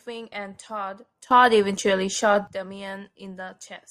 and Todd, Todd eventually shot Damian in the chest.